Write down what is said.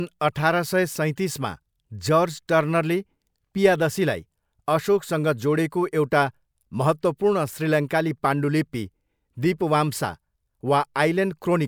अठार सय सैँतिसमा जर्ज टर्नरले पियादसीलाई अशोकसँग जोडेको एउटा महत्त्वपूर्ण श्रीलङ्काली पाण्डुलिपि दीपवाम्सा वा 'आइल्यान्ड